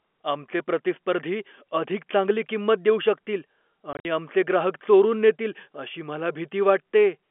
आमचे प्रतिस्पर्धी अधिक चांगली किंमत देऊ शकतील आणि आमचे ग्राहक चोरून नेतील अशी मला भीती वाटते.